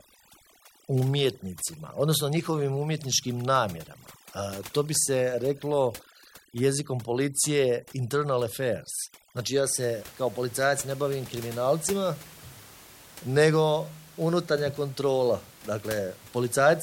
umjetnicima, odnosno njihovim umjetničkim namjerama. to bi se reklo jezikom policije internal affairs. Znači ja se kao policajac ne bavim kriminalcima, nego unutarnja kontrola. Dakle, policajci